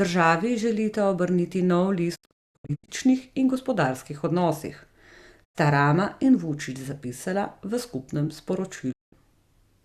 Državi želita obrniti nov list v političnih in gospodarskih odnosih, sta Rama in Vučić zapisala v skupnem sporočilu.